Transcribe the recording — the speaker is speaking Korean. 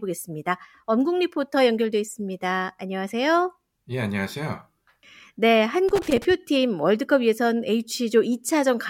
보겠습니다. 엄국 리포터 연결돼 있습니다. 안녕하세요. 예, 안녕하세요. 네, 한국 대표팀 월드컵 예선 H조 2차전